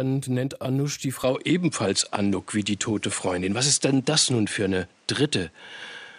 dann nennt Anusch die Frau ebenfalls Anuk wie die tote Freundin. Was ist denn das nun für eine dritte